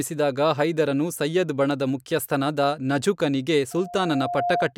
ಆಗಮಿಸಿದಾಗ, ಹೈದರನು ಸಯ್ಯದ್ ಬಣದ ಮುಖ್ಯಸ್ಥನಾದ ನಝುಕನಿಗೆ ಸುಲ್ತಾನನ ಪಟ್ಟಕಟ್ಟಿದನು.